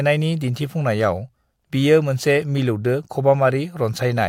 दिन्थिफुंनायाव, बियो मोनसे मिलौदो खबामारि रनसायनाय।"